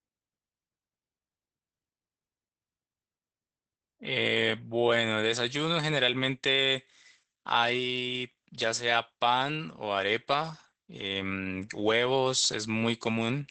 Eh, bueno, de desayuno generalmente hay ya sea pan o arepa, em, huevos es muy común,